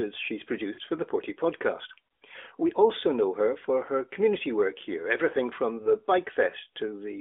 she's produced for the Porty podcast. We also know her for her community work here, everything from the bike fest to the